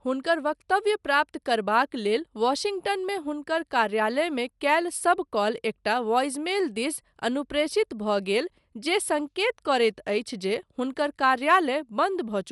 हुनकर वक्तव्य प्राप्त करबाक लेल वाशिंगटनमे हुनकर कार्यालयमे कयल सब कॉल एकटा वॉइसमेल दिस अनुप्रेषित भऽ गेल जे सङ्केत करैत अछि जे हुनकर 'कार्यालय बन्द भऽ